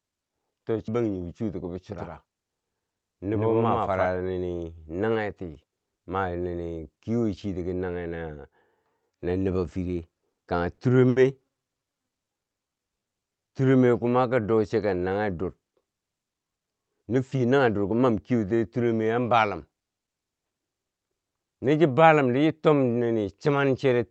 to bangjinghe bo chuwoti ki bichura nobo ma fara nini naghe ti, ma nini kiwo cheti ki naghe na nobo fire kangye turo me, turome kuma ki doche kan naghe dur no fiye naghe durko mam ki wo tiyen turome an balum no chibalum di chi tom nini chiman che ro